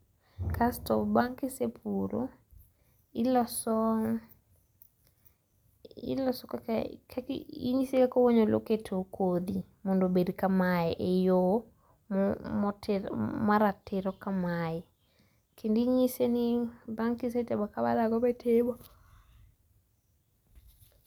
kasto bang' kisepuro iloso ikaka inyise kaka onyalo keto kodhi mondo obed kamae e yo maratiro kamae kendo inyise ni bang' kisetimo kamano ang'o mitimo